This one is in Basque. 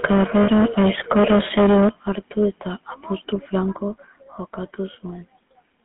aurrera aizkora serio hartu eta apustu franko jokatu zuen.